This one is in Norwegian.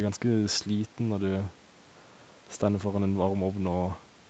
ganske sliten når du stende foran en varm ovn og